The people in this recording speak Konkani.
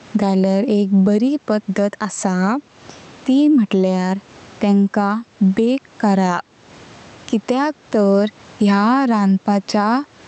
जाल्यार एक बरी पद्धत असा त म्हटल्यार तेंका बाके कराप, कित्याक तऱ ह्या रंधपाच्या